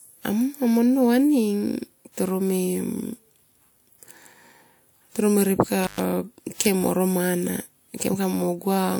Amma mo nnou aning toro me toro me ripka kemo ro mana kem kamo gua